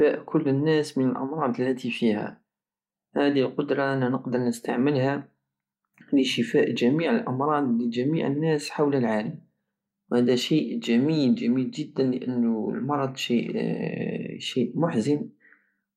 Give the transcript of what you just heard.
كل الناس من الامراض التي فيها هاي القدرة انا تقدر نستعملها لشفاء جميع الامراض وجميع الناس حول العالم وهدا شيء جميل جميل جدا لانو المرض شيء- شيء محزن